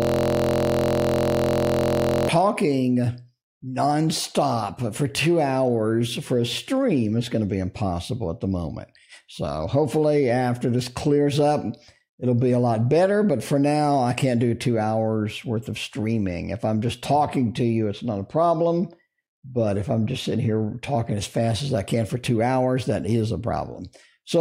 talking nonstop for two hours for a stream is going to be impossible at the moment. So hopefully, after this clears up, it'll be a lot better. But for now, I can't do two hours worth of streaming. If I'm just talking to you, it's not a problem. But if I'm just sitting here talking as fast as I can for two hours, that is a problem. So